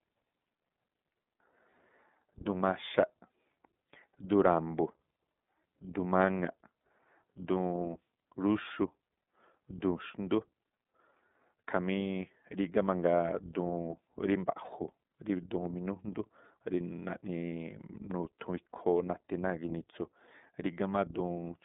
duun maxaꞌ, duun ra̱mbu̱, duun rúxu, duun xndú khamí rigá mangaa duun rí mbaꞌju̱, rí duun minújndú, rí naꞌniiꞌ nuthu ikhoo nathi náa̱ ginitsu rígá má duun tsú